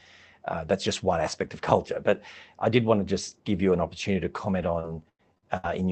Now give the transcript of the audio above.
Uh, that's just one aspect of culture. But I did want to just give you an opportunity to comment on uh, in